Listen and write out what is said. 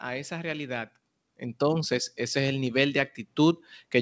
a esa realidad entonces, ese es el nivel de actitud que